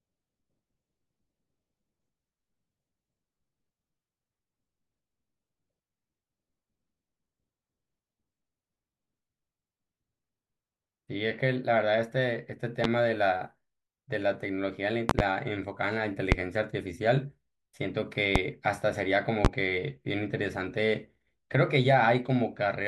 Sí, es que la verdad este, este tema de la, de la tecnología la, la- enfocada en la inteligencia artificial, siento que hasta sería como que bien interesante. Creo que ya hay como carreras